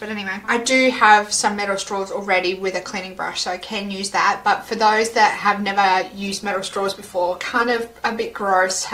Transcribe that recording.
But anyway, I do have some metal straws already with a cleaning brush, so I can use that. But for those that have never used metal straws before, kind of a bit gross